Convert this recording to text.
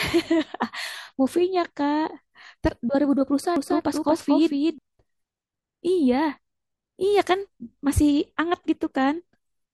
Movie-nya Kak. Ter 2021 pas COVID. Iya, iya kan masih anget gitu kan?